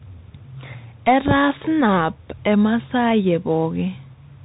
Etaa snap emasaai e pooki